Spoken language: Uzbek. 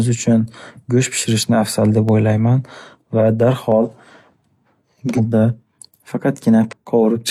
uchun go’sht pishirishni afzal deb o’ylayman. Va darhol, holda faqatgina qovurib